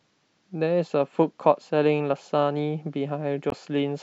there is a food court selling Lasagne behind Joseline's